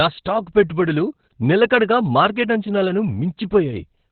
నా స్టాక్ పెట్టుబడులు నిలకడగా మార్కెట్ అంచనాలను మించిపోయాయి.